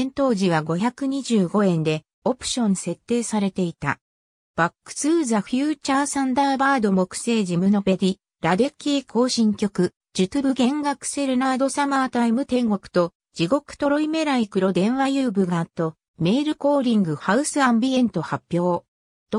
当時は525円でオプション設定されていた。バックツーザフューチャーサンダーバード木製ジムノペディ、ラデッキー更新曲、ジュトゥブ弦楽セルナードサマータイム天国と地獄トロイメライ黒電話遊具があと、メールコーリングハウスアンビエント発表。と